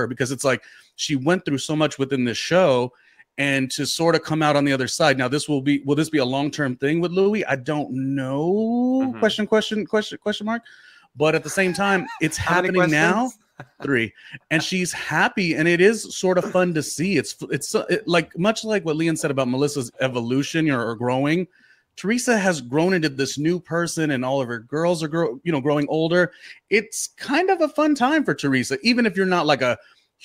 because it's like she went through so much within this show and to sort of come out on the other side. Now, this will be will this be a long term thing with Louis? I don't know. Mm-hmm. Question, question, question, question mark. But at the same time, it's happening now three, and she's happy, and it is sort of fun to see. It's it's it, like much like what Lian said about Melissa's evolution or, or, growing. Teresa has grown into this new person, and all of her girls are grow, you know growing older. It's kind of a fun time for Teresa, even if you're not like a